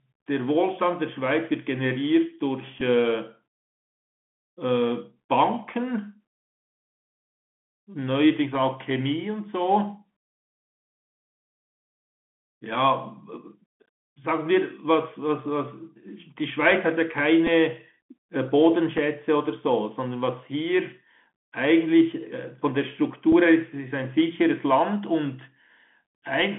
der Wohlstand der Schweiz wird generiert durch äh, äh, Banken, neuerdings auch Chemie und so. Ja, sagen wir, was, was, was, die Schweiz hat ja keine äh, Bodenschätze oder so, sondern was hier eigentlich äh, von der Struktur her ist, es ist ein sicheres Land und ein